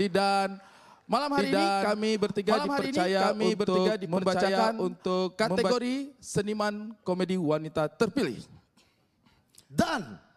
dan Malam hari ini kami bertiga dipercaya untuk membacakan kategori seniman komedi wanita terpilih. Dan